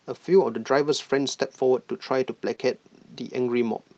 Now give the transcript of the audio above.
A few of the driver's friends stepped forward to try to placate the angry mob